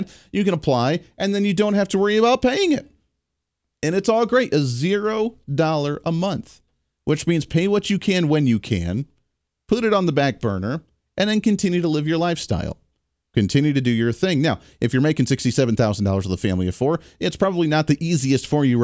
you can apply and then you don't have to worry about paying it. And it's all great, a zero dollar a month, which means pay what you can when you can, put it on the back burner, and then continue to live your lifestyle. Continue to do your thing. Now, if you're making $67,000 with a family of four, it's probably not the easiest for you